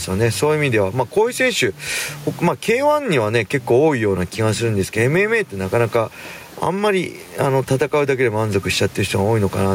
すよねそういう意味ではまあこういう選手まあ K1 にはね結構多いような気がするんですけど MMA ってなかなかあんまりあの戦うだけで満足しちゃってる人が多いのかな